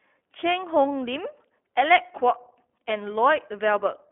Cheang Hong Lim Alec Kuok and Lloyd Valberg